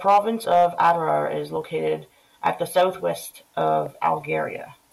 province of Adrar is located at the south-west of Algeria.